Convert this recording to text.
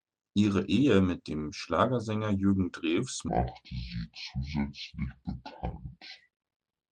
Ihre Ehe mit dem Schlagersänger Jürgen Drews machte sie zusätzlich bekannt.